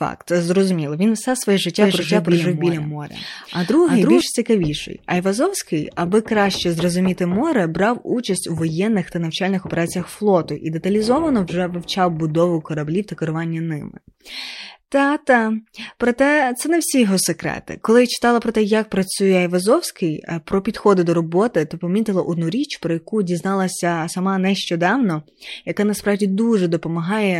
факт зрозуміло, він все своє життя прожив біля моря. А другий більш цікавіший. Айвазовський, аби краще зрозуміти море, брав участь у воєнних та навчальних операціях флоту і деталізовано вже вивчав будову кораблів та керування ними. Та-та. Проте це не всі його секрети. Коли я читала про те, як працює Айвазовський, е, про підходи до роботи, то помітила одну річ, про яку дізналася сама нещодавно, яка насправді дуже допомагає